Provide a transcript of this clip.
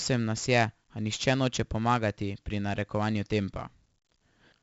Osem nas je, a nihče noče pomagati pri narekovanju tempa.